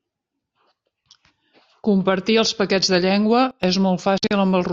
Compartir els paquets de llengua és molt fàcil amb el